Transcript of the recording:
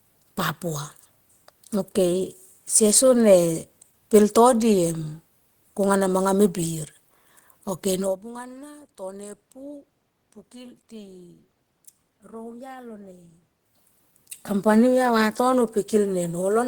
papua ok se sone pelto di em konga na manga me bir ok nobung ana to ne pu, pu kil ti ro au ya lone kampani au ya vatono pe kil ne nolo